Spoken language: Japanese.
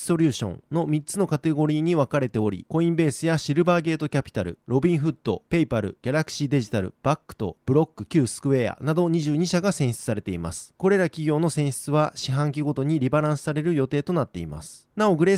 ソリューションの3つのカテゴリーに分かれており、コインベースやシルバーゲートキャピタル、ロビンフッド、ペイパル、ギャラクシーデジタル、バックとブロック Q スクエアなど22社が選出されています。これら企業の選出は四半期ごとにリバランスされる予定となっています。なお、グレー